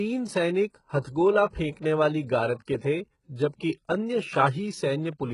तीन सैनिक हथगोला फेंकने वाली गारद के थे जबकि अन्य शाही सैन्य